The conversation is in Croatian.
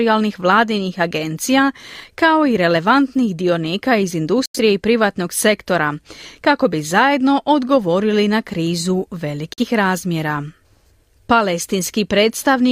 vladinih agencija kao i relevantnih dionika iz industrije i privatnog sektora kako bi zajedno odgovorili na krizu velikih razmjera. Palestinski predstavnik